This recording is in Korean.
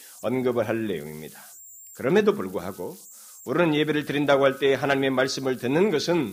언급을 할 내용입니다. 그럼에도 불구하고 우리는 예배를 드린다고 할 때 하나님의 말씀을 듣는 것은